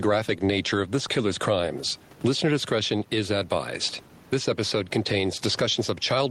graphic nature of this killer's crimes, listener discretion is advised. This episode contains discussions of child